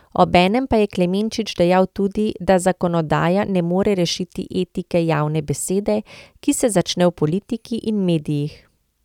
Obenem pa je Klemenčič dejal tudi, da zakonodaja ne more rešiti etike javne besede, ki se začne v politiki in medijih.